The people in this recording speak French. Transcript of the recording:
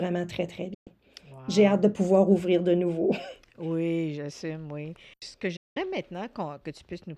vraiment très, très bien. J'ai hâte de pouvoir ouvrir de nouveau. Oui, j'assume, oui. Ce que j'aimerais maintenant que tu puisses nous